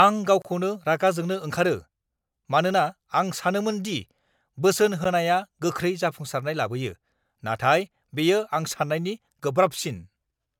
आं गावखौनो रागा जोंनो ओंखारो, मानोना आं सानोमोन दि बोसोन होनाया गोख्रै जाफुंसारनाय लाबोयो, नाथाय बेयो आं सान्नायनि गोब्राबसिन!